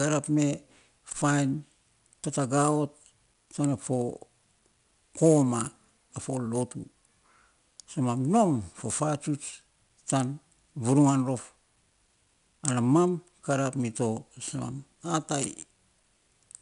karap me fain tatagaa ott tana fo koma a lotu, sa mam nom a fo lotu, sa mam nom a fo fatsuts tan vurungan rof, ana mam karap mito sa mam ai